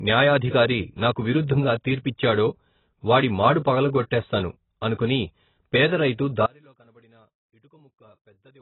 న్యాయాధికారి నాకు విరుద్దంగా తీర్పిచ్చాడో వాడి మాడు పగుల గొట్టేస్తాను అనుకుని పేదరైతు